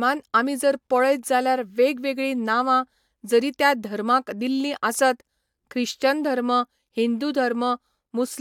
आमी जर पळयत जाल्यार वेगवेगळी नांवां जरी त्या धर्मांक दिल्लीं आसत ख्रिश्चन धर्म, हिंदू धर्म, मुस्लीम,